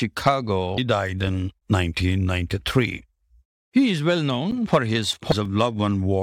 Chicago he died in 1993. He is well known for his of love and